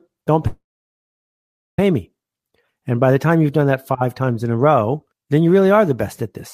don't pay me. And by the time you've done that five times in a row, then you really are the best at this